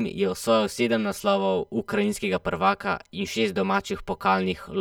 je osvojil sedem naslovov ukrajinskega prvaka in šest domačih pokalnih